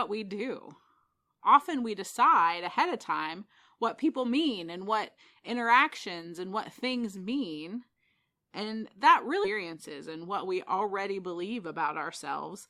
we do often we decide ahead of time what people mean and what interactions and what things mean. And that really experiences and what we already believe about ourselves